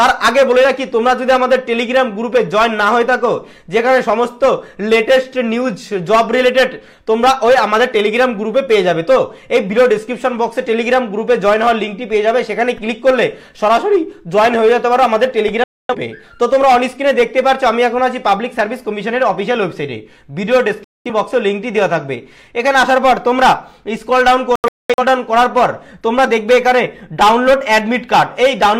তার আগে বলে রাখি তোমরা যদি আমাদের টেলিগ্রাম গ্রুপে জয়েন না হয়ে থাকো যেখানে সমস্ত লেটেস্ট নিউজ জব রিলেটেড তোমরা ওই আমাদের টেলিগ্রাম গ্রুপে পেয়ে যাবে তো এই ভিডিও ডিসক্রিপশন বক্সে টেলিগ্রাম গ্রুপে জয়েন হওয়ার লিঙ্কটি পেয়ে যাবে সেখানে ক্লিক করলে সরাসরি জয়েন হয়ে যেতে পারো আমাদের টেলিগ্রাম গ্রুপে তো তোমরা অন স্ক্রিনে দেখতে পারছো আমি এখন আছি পাবলিক সার্ভিস কমিশনের অফিসিয়াল ওয়েবসাইটে ভিডিও ডিসক্রিপশন বক্সে লিঙ্কটি দেওয়া সুবিধা থাকবে এখানে আসার পর তোমরা স্কল ডাউন করবে স্কল ডাউন করার পর তোমরা দেখবে এখানে ডাউনলোড অ্যাডমিট কার্ড এই ডাউনলোড